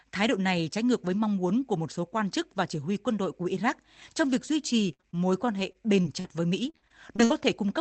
Thái độ này trái ngược với mong muốn của một số quan chức và chỉ huy quân đội của Iraq trong việc duy trì mối quan hệ bền chặt với Mỹ – nơi có thể cung cấp